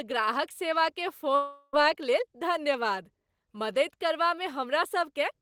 ग्राहक सेवाकेँ फोन करबाक लेल धन्यवाद। मदति करबामे हमरा सभकेँ